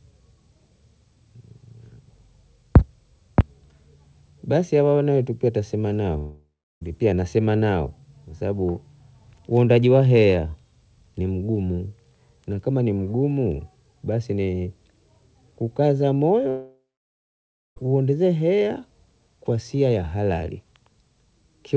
basi awa wana wetu pia twasema nao ndimi pia nasema nao kwa sababu uondaji wa hea ni mgumu na kama ni mgumu basi ni kukaza moyo uondeze hea kwa sia ya halali kyeo